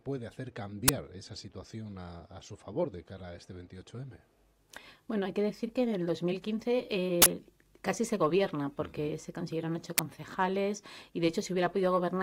puede hacer cambiar esa situación a, su favor de cara a este 28M? Bueno, hay que decir que en el 2015 casi se gobierna, porque se consiguieron ocho concejales y de hecho se hubiera podido gobernar